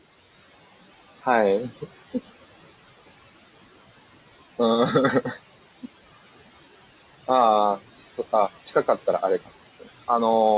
はい。うん。ああ、ちょっと、あ、近かったらあれかもですね。あの、